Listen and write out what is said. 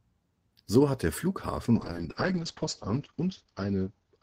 So hat der Flughafen ein eigenes Postamt und eine